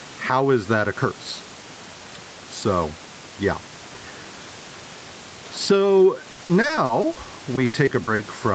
How is that a curse? So, yeah. So now we take a break